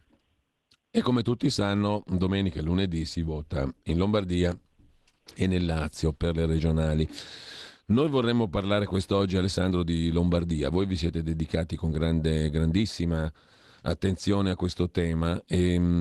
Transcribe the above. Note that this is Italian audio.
E come tutti sanno, domenica e lunedì si vota in Lombardia e nel Lazio per le regionali. Noi vorremmo parlare quest'oggi, Alessandro, di Lombardia. Voi vi siete dedicati con grande, grandissima attenzione a questo tema e